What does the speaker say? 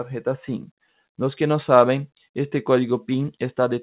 tarjeta SIM. Los que no saben, este código PIN está